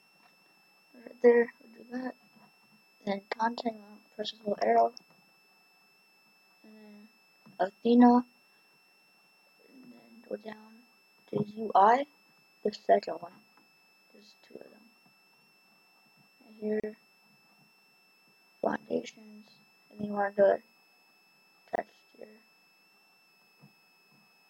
Right there, do that. Then content, press this little arrow. And then Athena. And then go down to UI, the second one. There's two of them here foundations, and you want to go to